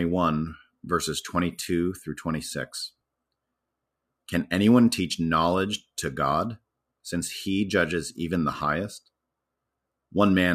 21, verses 22 through 26. Can anyone teach knowledge to God, since he judges even the highest? One man